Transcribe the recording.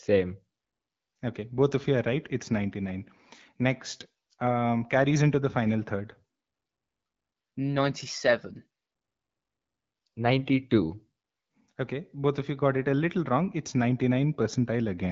Same. Okay, both of you are right. It's 99. Next, um, carries into the final third. 97. 92. Okay, both of you got it a little wrong. It's 99 percentile again.